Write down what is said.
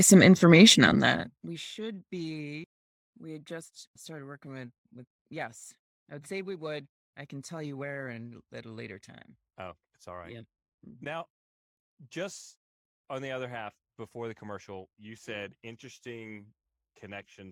some information on that. We should be we had just started working with, with yes, I would say we would. I can tell you where and at a later time. Oh, it's all right. Mm-hmm. Now, just on the other half, before the commercial, you mm-hmm. said interesting connection